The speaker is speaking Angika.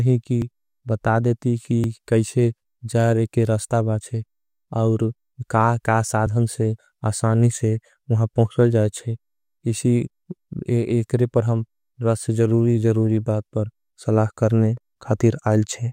रहे कि बता देती कि कैसे जायरे। के रस्ता बाचे और क्या क्या साधन से असानी से वहां। पहुँच चल जाएचे इसी एकरे पर हम रस जरूरी। जरूरी बात पर सलाह करने कातिर आयल चे।